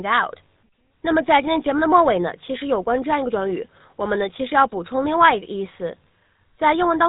out。那么在今天节目的末尾呢，其实有关这样一个短语，我们呢其实要补充另外一个意思。在英文当